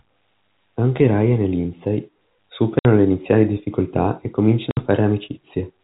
Anche Ryan e Lindsay superano le iniziali difficoltà e cominciano a fare amicizia.